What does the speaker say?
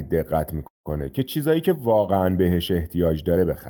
دقت میکنه که چیزایی که واقعا بهش احتیاج داره بخره